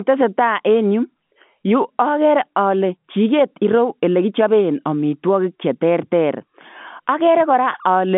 tesetai en Yuu agere ale chikeet ireyuu ele kichapeen amitwagiik che teerter agere kora ale